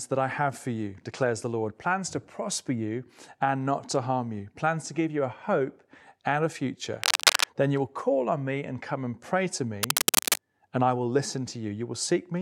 that I have for you, declares the Lord plans to prosper you and not to harm you, plans to give you a hope and a future. Then you will call on me and come and pray to me, and I will listen to you. You will seek me